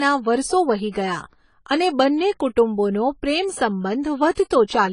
વરસો વહી ગયાં અને બંને કુટુંબોનો પ્રેમસંબંઘ વધતો ચાલ્યો.